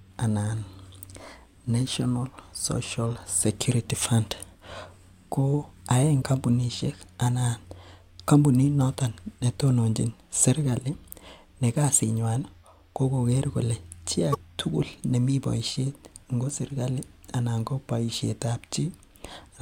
National social security fund ko aenge kampunisiek anan kampunit noto netononchin serkali nekasit nyuan ih ko Kroger kole chi agetugul nemiboisiet ngo serkali anan kobaisietab chi ih